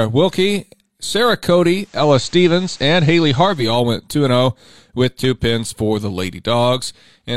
Wilkie, Sarah Cody, Ella Stevens, and Haley Harvey all went 2 0 with two pins for the Lady Dogs. And